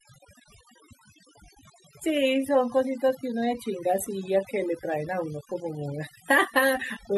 Sí, son cositas que uno de chinga hacía que le traen a uno como mu-